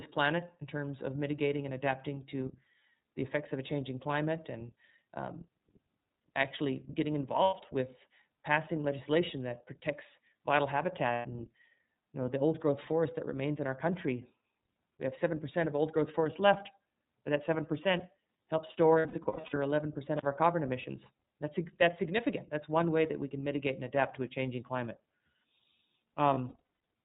planet in terms of mitigating and adapting to the effects of a changing climate and um, actually getting involved with passing legislation that protects vital habitat and you know the old growth forest that remains in our country we have 7% of old growth forest left but that 7% helps store and sequester 11% our carbon emissions that's that's significant that's one way that we can mitigate and adapt to a changing climate um,